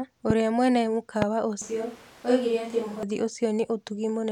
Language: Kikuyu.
ũrĩa mwene mũkawa ũcio, oigire atĩ mũhothi ũcio nĩ 'ũtugi mũnene